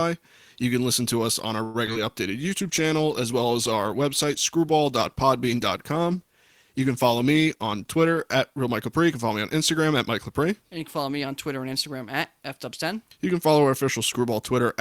You can listen to us on our regularly updated YouTube channel as well as our website, screwball.podbean.com. You can follow me on Twitter at Real You can follow me on Instagram at Mike And you can follow me on Twitter and Instagram at FDubs10. You can follow our official Screwball Twitter